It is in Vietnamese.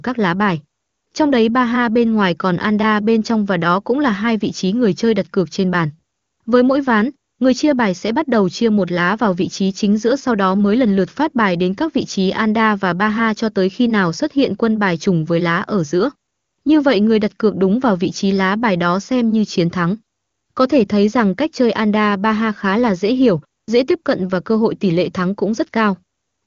các lá bài. Trong đấy Baha bên ngoài còn Anda bên trong và đó cũng là hai vị trí người chơi đặt cược trên bàn. Với mỗi ván, người chia bài sẽ bắt đầu chia một lá vào vị trí chính giữa sau đó mới lần lượt phát bài đến các vị trí Anda và Baha cho tới khi nào xuất hiện quân bài trùng với lá ở giữa. Như vậy người đặt cược đúng vào vị trí lá bài đó xem như chiến thắng. Có thể thấy rằng cách chơi Anda Baha khá là dễ hiểu, dễ tiếp cận và cơ hội tỷ lệ thắng cũng rất cao